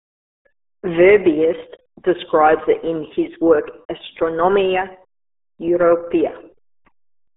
Verbiest describes it in his work "Astronomia Europea".